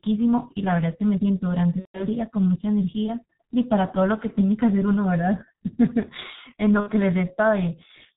riquísimo y la verdad es que me siento durante día con mucha energía y para todo lo que tiene que hacer uno, ¿verdad? En lo que le resta de,